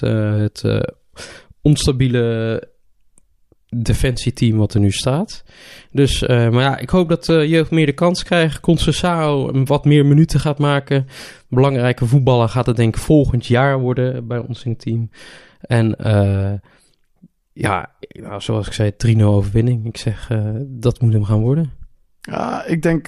het onstabiele defensieteam wat er nu staat. Dus, uh, maar ja, ik hoop dat de eh, jeugd meer de kans krijgt. Concessao wat meer minuten gaat maken. Belangrijke voetballer gaat het denk ik volgend jaar worden bij ons in het team. En uh, ja, nou, zoals ik zei, 3-0 overwinning. Ik zeg, uh, dat moet hem gaan worden. Ja, ik denk